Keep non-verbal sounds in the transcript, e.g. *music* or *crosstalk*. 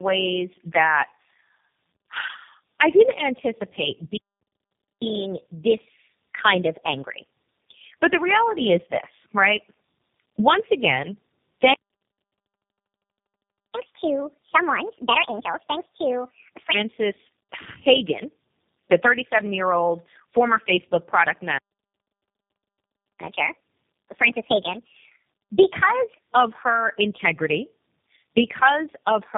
ways that *sighs* I didn't anticipate being this kind of angry. But the reality is this, right? Once again, thanks to someone's better angels, thanks to Frances Haugen, the 37 year old former Facebook product manager, Frances Haugen, because of her integrity, because of